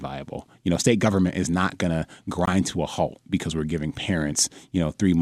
viable. You know, state government is not going to grind to a halt because we're giving parents, you know, three